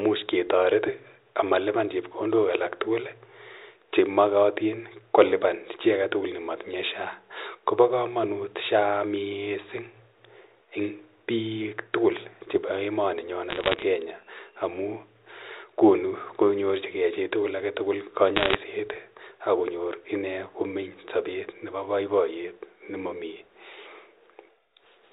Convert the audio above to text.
much ketaret amalipan chepkondok alak tugul che makatin kolipan chi age tugul ne matinye SHA. Ko pa kamanut missing' SHA eng' piik tugul chepo emaninyo po Kenya amu konu konyorchigei chi age tugul kanyaiset ak konyor ine komeny sapet nepo poipoyet ne mami uindo.